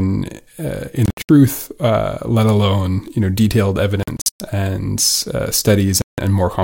in uh, in the truth, uh, let alone you know detailed evidence and uh, studies and more